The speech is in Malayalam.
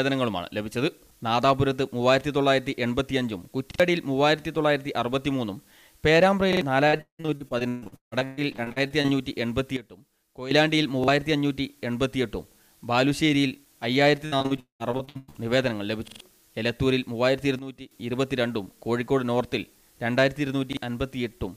നിവേദനങ്ങളുമാണ് ലഭിച്ചത് നാദാപുരത്ത് മൂവായിരത്തി തൊള്ളായിരത്തി എൺപത്തിയഞ്ചും കുറ്റ്യാടിയിൽ മൂവായിരത്തി തൊള്ളായിരത്തി അറുപത്തിമൂന്നും പേരാമ്പ്രയിൽ നാലായിരത്തി മുന്നൂറ്റി പതിനാറും വടകരയിൽ രണ്ടായിരത്തി അഞ്ഞൂറ്റി എൺപത്തിയെട്ടും കൊയിലാണ്ടിയിൽ മൂവായിരത്തി അഞ്ഞൂറ്റി എൺപത്തിയെട്ടും ബാലുശ്ശേരിയിൽ അയ്യായിരത്തി നാനൂറ്റി അറുപത്തൊന്നും നിവേദനങ്ങൾ ലഭിച്ചു എലത്തൂരിൽ മൂവായിരത്തി ഇരുന്നൂറ്റി ഇരുപത്തിരണ്ടും കോഴിക്കോട് നോർത്തിൽ രണ്ടായിരത്തി ഇരുന്നൂറ്റി അൻപത്തിയെട്ടും